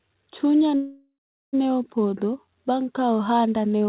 chunya ne opodho bang' ka ohanda ne